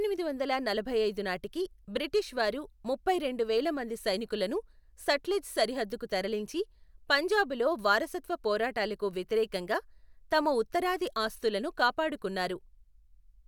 వందల నలభై ఐదు నాటికి బ్రిటీషు వారు ముప్పై రెండు వేల మంది సైనికులను సట్లెజ్ సరిహద్దుకు తరలించి, పంజాబులో వారసత్వ పోరాటాలకు వ్యతిరేకంగా తమ ఉత్తరాది ఆస్తులను కాపాడుకున్నారు